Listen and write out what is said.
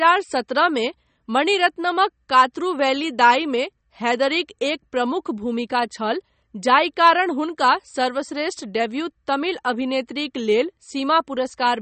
हजार सत्रहमे मणिरत्नमक कात्रु वेलियीदाईमे हैदरीक एक प्रमुख भूमिका छल, जाहि कारण हुनका सर्वश्रेष्ठ डेव्यू तमिल अभिनेत्रीक लेल सीमा पुरस्कार